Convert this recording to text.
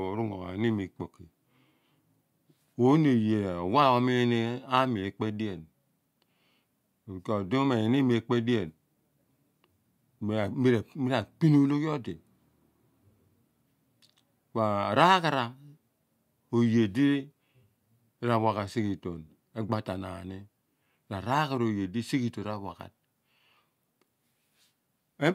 pho r'ughoghani imi ikpoki oni oye owa omiin a mi ekpendien mira phn ologbhiodi kua araghara oye di rawa ghan sighitone egba tanaan ni ra raghara oye di r'aiwa ghan sighiton.